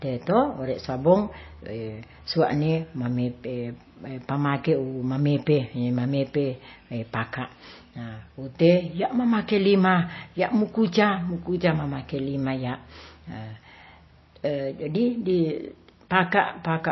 te to ore' sabong sua'ne mamete pamake u mamepe, he mamepe paka' nah ute ya' mamake lima, ya' mo kuca, mo kuca mamake lima ya' jadi di paka' paka'ku